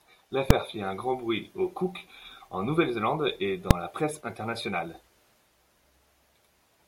L'affaire fit grand bruit aux Cook, en Nouvelle-Zélande et dans la presse internationale.